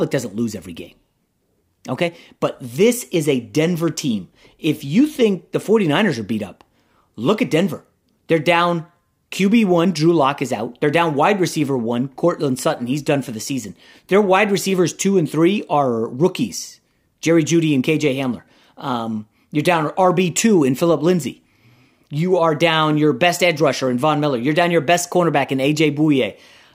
doesn't lose every game. Okay? But this is a Denver team. If you think the 49ers are beat up, look at Denver. They're down QB1, Drew Lock is out. They're down wide receiver one, Courtland Sutton. He's done for the season. Their wide receivers two and three are rookies, Jerry Jeudy and KJ Hamler. Um, you're down RB2 in Philip Lindsay. You are down your best edge rusher in Von Miller. You're down your best cornerback in AJ Bouye.